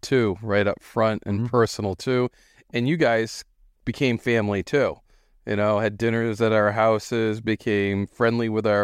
too, right up front and mm-hmm. personal too, and you guys became family too. You know, had dinners at our houses, became friendly with our